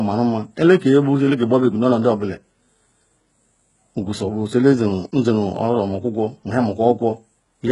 maruoma eleke naba si ngba bequ nu ndiobula quzoquzi ele ziru oro-omuokulukwo muhiamaja okwukwo